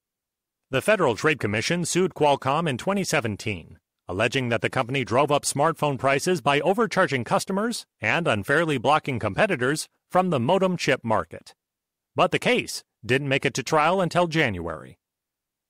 The Federal Trade Commission sued Qualcomm in 2017, alleging that the company drove up smartphone prices by overcharging customers and unfairly blocking competitors from the modem chip market. But the case didn't make it to trial until January.